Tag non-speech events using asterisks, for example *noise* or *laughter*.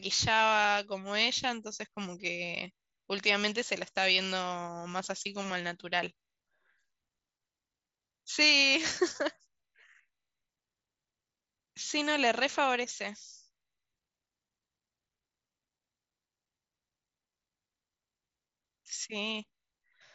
maquillaba como ella, entonces como que últimamente se la está viendo más así como al natural. Sí, *laughs* sí, no le refavorece. Sí,